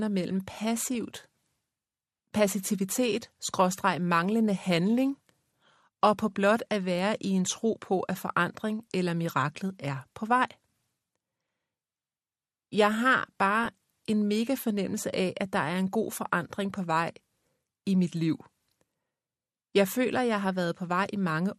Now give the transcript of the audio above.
mellem passivt, passivitet, skråstreg manglende handling, og på blot at være i en tro på, at forandring eller miraklet er på vej. Jeg har bare en mega fornemmelse af, at der er en god forandring på vej i mit liv. Jeg føler, at jeg har været på vej i mange